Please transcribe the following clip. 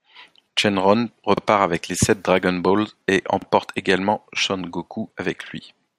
Shenron repart avec les sept Dragon Balls et emporte également Son Goku avec lui.